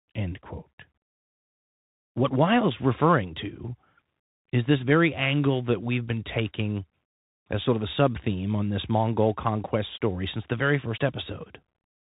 End quote. What Weil's referring to is this very angle that we've been taking as sort of a sub theme on this Mongol conquest story since the very first episode.